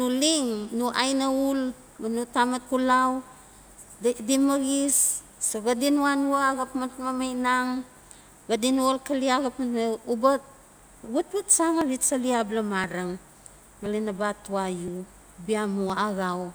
no leng no aina ul ma no tamat kulau di maxis so xadi no anua axap mat mamainang, xadi no xalxale uba watwat cha ngali chale abala mareng ngali naba atuai u. Bia mu axau